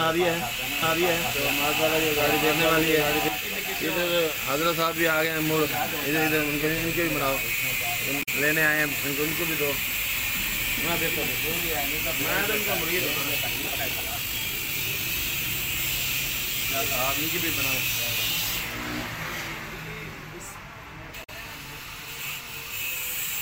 दिया है तो माशाला ये गाड़ी देखने वाली है इधर तो हजरत साहब भी आ गए हैं मुड़ इधर इधर उनके इनके भी बनाओ लेने आए हैं उनको उनको भी दो मैं देखता हूँ तो आप इनकी भी बनाओ